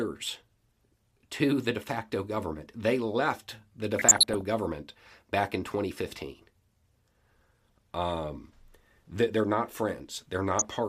to the de facto government. They left the de facto government back in 2015. Um, that they're not friends, they're not